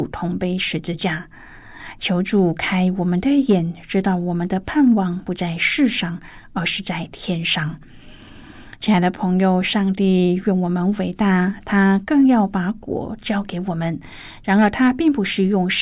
同背十字架。求主开我们的眼，知道我们的盼望不在世上，而是在天上。亲爱的朋友，上帝愿我们伟大，他更要把果交给我们。然而，他并不是用